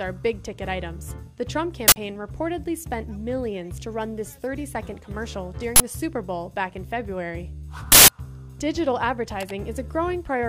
are big ticket items. The Trump campaign reportedly spent millions to run this 30 second commercial during the Super Bowl back in February. Digital advertising is a growing priority